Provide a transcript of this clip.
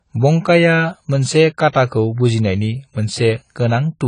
बंकाइआ मोनसे काटाखौ बुजिनायनि मोनसे गोनां